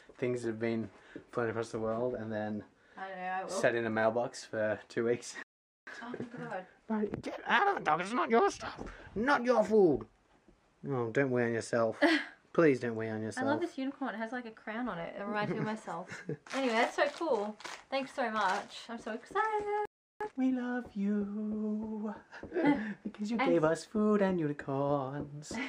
things that have been flown across the world and then set in a mailbox for two weeks? Oh my god. get out of it, dog. It's not your stuff. Not your food. Oh, don't weigh on yourself. Please don't weigh on yourself. I love this unicorn. It has like a crown on it. It reminds me of myself. Anyway, that's so cool. Thanks so much. I'm so excited. We love you because you and gave us food and unicorns.